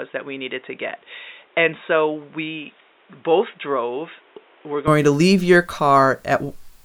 that we needed to get. And so we both drove. We're going to leave your car at